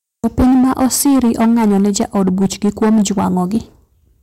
Jopiny ma Osiri onga'nyo ne jaod buchgi kuom juang'ogi